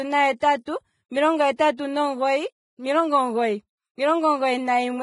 nahetatu, omilongo hetatu nomugoyi, omilongo omugoyi, omilongo omugoyi nahimwe,